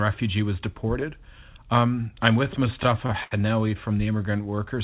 refugee was deported. Um, I'm with Mustafa Henaway from the Immigrant Workers